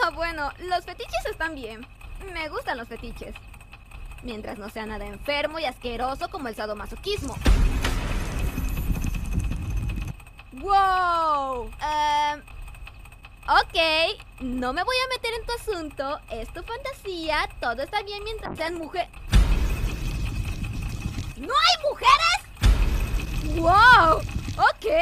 Ah, bueno, los fetiches están bien. Me gustan los fetiches. Mientras no sea nada enfermo y asqueroso como el sadomasoquismo. ¡Wow! Em, ok, no me voy a meter en tu asunto. Es tu fantasía. Todo está bien mientras sean mujeres. ¿No hay mujeres? ¡Wow!